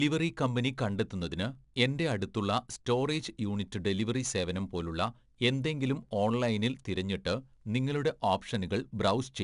delivery company കണ്ടെത്തുന്നതിന്, എന്‍റെ അടുത്തുള്ള സ്റ്റോറേജ് യൂണിറ്റ് ഡെലിവറി സേവനം പോലുള്ള എന്തെങ്കിലും ഓൺലൈനിൽ തിരഞ്ഞിട്ട് നിങ്ങളുടെ ഓപ്ഷനുകൾ ബ്രൗസ്